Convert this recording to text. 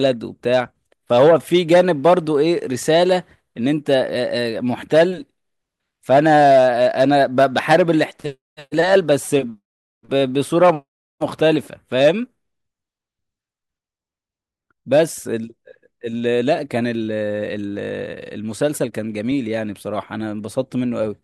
وبتاع فهو في جانب برضو ايه رسالة ان انت آه، آه، محتل فانا آه، انا ب- بحارب الاحتلال بس ب- بصورة مختلفة فاهم بس ال ال لا كان ال ال المسلسل كان جميل يعني بصراحة انا انبسطت منه قوي